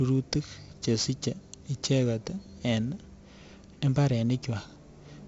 rurutik chesiche icheket en imbarenik kwak